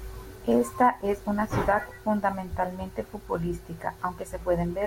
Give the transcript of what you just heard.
Esta es una ciudad fundamentalmente futbolística aunque se pueden ver